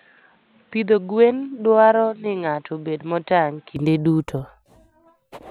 Pidho gwen dwaro ni ng'ato obed motang' kinde duto.